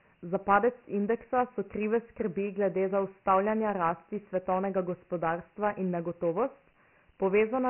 Za padec indeksa so krive skrbi glede zaustavljanja rasti svetovnega gospodarstva in negotovost, povezana